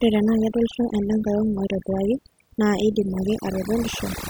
Ore tenaa kedolisho enda nkae ong'u aitobiraki naa indim ake atodolisho,